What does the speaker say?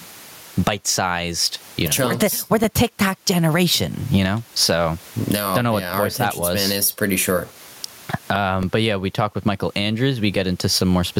bite sized. You know, we're the, we're the, TikTok generation. You know, so no, don't know what course that was. Span is pretty short. Um, but yeah, we talk with Michael Andrews. We get into some more